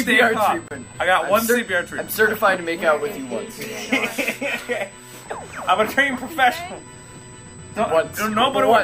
CPR treatment. I got i one CPR treatment. I'm certified to make out with you once. I'm a trained professional. Once. No, but once.